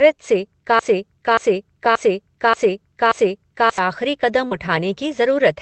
से काला आख़िरी कदम उठाने की जरूरत